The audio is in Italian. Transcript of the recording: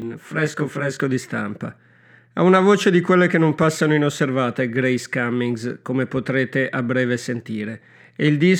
fresco fresco di stampa. Ha una voce di quelle che non passano inosservate, Grace Cummings, come potrete a breve sentire, e il